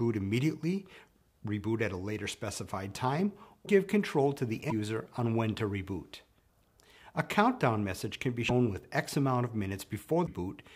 immediately, reboot at a later specified time, give control to the end user on when to reboot. A countdown message can be shown with X amount of minutes before reboot